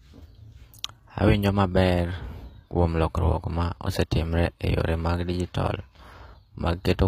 Awinjo maber kuom lokruok ma osetimre e yore mag dijitol mag keto